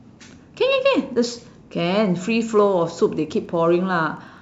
can can can the s~ can free flow of soup they keep pouring lah